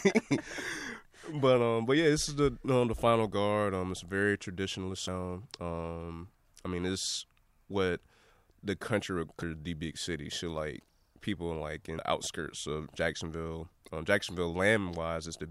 but um, but yeah, this is the um, the final guard. Um, it's a very traditional Southern town. Um, I mean, it's what the country would consider the big city. So like people like in outskirts of Jacksonville. Um, Jacksonville land wise is the